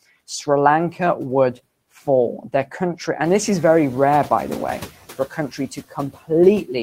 Sri Lanka would fall. Their country, and this is very rare, by the way, for a country to completely